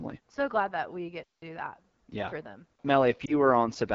So glad that we get do that yeah. for them. Melly, if you were on